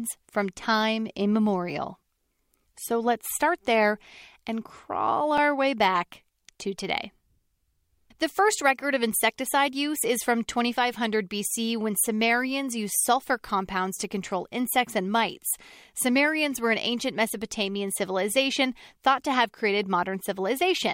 from time immemorial. So let's start there and crawl our way back to today. The first record of insecticide use is from 2500 BC when Sumerians used sulfur compounds to control insects and mites. Sumerians were an ancient Mesopotamian civilization thought to have created modern civilization